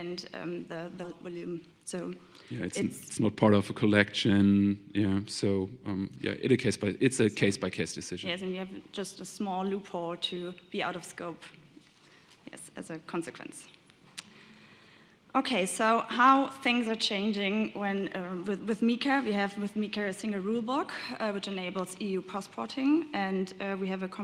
and um, the the volume so yeah, it's, it's, it's not part of a collection. Yeah, so um, yeah, it a case by it's a case by case decision. Yes, and you have just a small loophole to be out of scope. Yes, as a consequence. Okay, so how things are changing when uh, with, with MiCA, we have with MiCA a single rulebook uh, which enables EU passporting, and uh, we have a